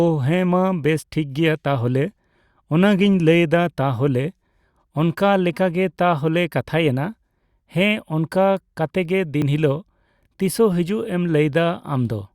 ᱚ ᱦᱮᱸ ᱢᱟ ᱵᱮᱥ ᱴᱷᱤᱠ ᱜᱮᱭᱟ ᱛᱟᱦᱞᱮ ᱚᱱᱟ ᱜᱤᱧ ᱞᱟᱹᱭᱫᱟ ᱛᱟᱦᱞᱮ ᱚᱱᱠᱟ ᱞᱮᱠᱟᱜᱮ ᱛᱟᱦᱞᱮ ᱠᱟᱛᱷᱟᱭᱮᱱᱟ ᱾ ᱦᱮᱸ ᱚᱱᱠᱟ ᱠᱟᱛᱮᱜ ᱫᱤᱱ ᱦᱤᱞᱳᱜ ᱛᱤᱥᱚᱜ ᱦᱤᱡᱩᱜ ᱮᱢ ᱞᱟᱹᱭᱫᱟ ᱟᱢ ᱫᱚ